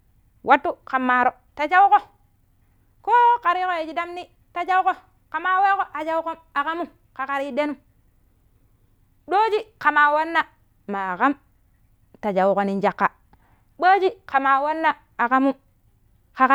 wattu ƙamaaro̱ ta shauƙo, koh ƙariƙo ya shiɗamni ta shauƙo ƙama weƙo a shaƙom aƙamum ƙeƙaryu ɗenum ɗoji ƙama wana maaƙam ta shauƙo nong caƙƙa ɓaji ƙema wanna aƙamun akarin